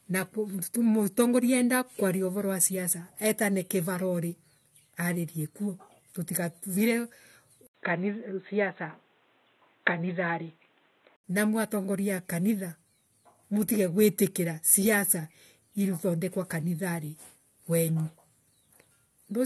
na mutongoria enda kwaria uvarowa siasa tigaetane kivavore aririe kuo tutikarire kanith. Siasa kanithari. Nao atongoria a kanitha mutige guitikira siasa ithondekwa kanithari kwenyu. Lindu